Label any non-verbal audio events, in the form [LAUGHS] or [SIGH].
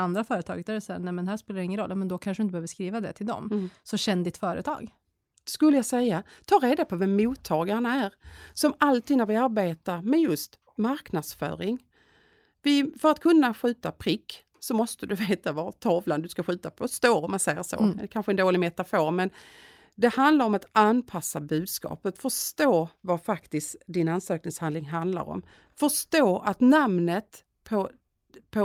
andra företaget där det säger nej men här spelar det ingen roll, ja, men då kanske du inte behöver skriva det till dem. Mm. Så känn ditt företag skulle jag säga. Ta reda på vem mottagaren är. Som alltid när vi arbetar med just marknadsföring. Vi, för att kunna skjuta prick så måste du [LAUGHS] veta var tavlan du ska skjuta på står, om man säger så. Mm. Det är kanske en dålig metafor, men det handlar om att anpassa budskapet, förstå vad faktiskt din ansökningshandling handlar om. Förstå att namnet på, på,